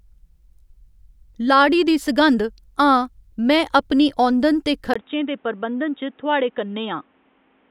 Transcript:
लाड़ी दी सघंध, हां, में अपनी औंदन ते खर्चें दे प्रबंधन च थुआढ़े कन्नै आं।